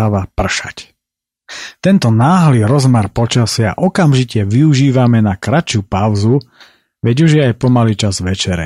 pršať. Tento náhly rozmar počasia okamžite využívame na kratšiu pauzu, veď už je aj pomaly čas večere.